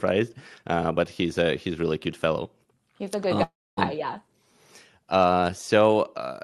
surprised. Uh, but he's a uh, he's a really cute fellow. He's a good um, guy, yeah. Uh, so,